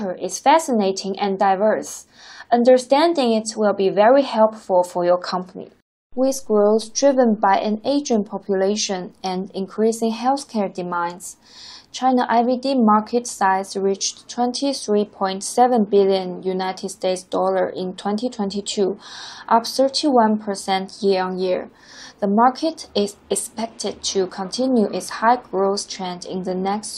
is fascinating and diverse. Understanding it will be very helpful for your company. With growth driven by an aging population and increasing healthcare demands, China IVD market size reached 23.7 billion United States dollar in 2022, up 31% year-on-year. The market is expected to continue its high growth trend in the next